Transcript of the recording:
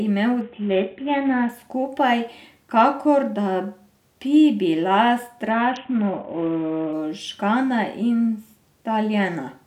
imel zlepljena skupaj, kakor da bi bila strašno ožgana in staljena.